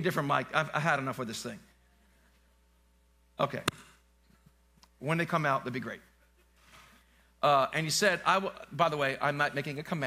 a different mic. I've, I had enough with this thing. Okay. When they come out, they'll be great. Uh, and he said, I w- by the way, I'm not making a command,